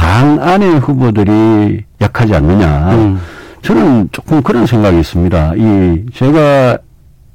당 안의 후보들이 약하지 않느냐. 음. 저는 조금 그런 생각이 있습니다. 이 제가